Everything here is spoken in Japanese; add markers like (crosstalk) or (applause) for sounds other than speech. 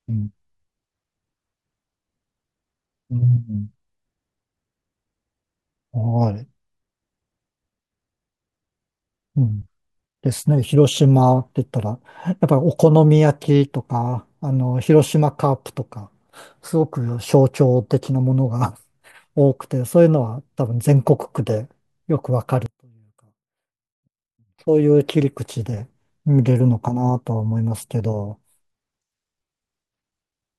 うん。うん。はい。うん。ですね。広島って言ったら、やっぱりお好み焼きとか、あの、広島カープとか、すごく象徴的なものが (laughs) 多くて、そういうのは多分全国区でよくわかるというか、そういう切り口で見れるのかなとは思いますけど、